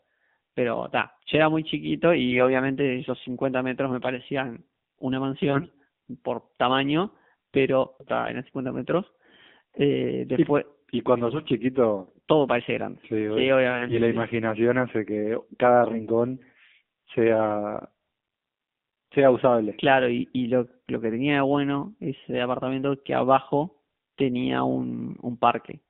Pero ta, era muy chiquito y obviamente esos 50 metros me parecían una mansión por tamaño, pero ta, eran 50 metros. Eh, después. Y, cuando sos chiquito. Todo parece grande. Sí, obviamente. Y la imaginación hace que cada rincón sea. sea usable. Claro, y, lo, que tenía de bueno ese apartamento que abajo tenía un parque